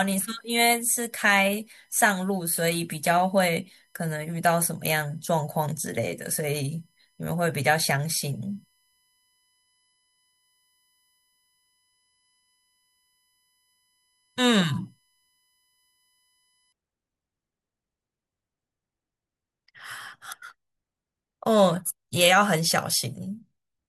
你说因为是开上路，所以比较会可能遇到什么样状况之类的，所以你们会比较相信。嗯，哦，也要很小心。